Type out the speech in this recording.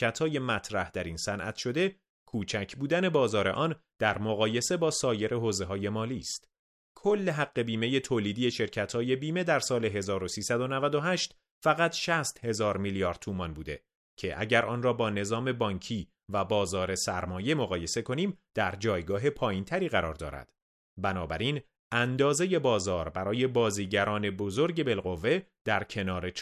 های مطرح در این صنعت شده کوچک بودن بازار آن در مقایسه با سایر حوزه های مالی است. کل حق بیمه تولیدی شرکت های بیمه در سال 1398 فقط 60 هزار میلیارد تومان بوده که اگر آن را با نظام بانکی و بازار سرمایه مقایسه کنیم در جایگاه پایینتری قرار دارد. بنابراین اندازه بازار برای بازیگران بزرگ بالقوه در کنار